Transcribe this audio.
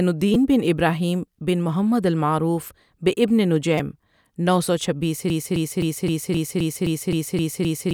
الدین بن ابراہيم بن محمد المعروف بابن نُجَيْم نو سو چھبیس